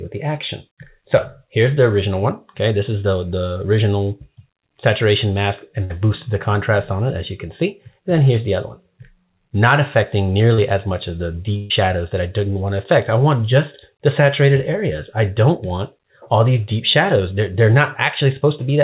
with the action. So here's the original one. Okay, this is the, the original saturation mask and I boosted the contrast on it as you can see. And then here's the other one not affecting nearly as much of the deep shadows that I didn't want to affect. I want just the saturated areas. I don't want all these deep shadows. They're, they're not actually supposed to be